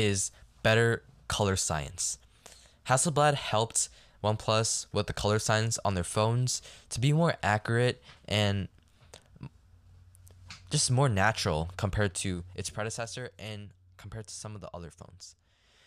is better color science. Hasselblad helped OnePlus with the color science on their phones to be more accurate and just more natural compared to its predecessor and compared to some of the other phones.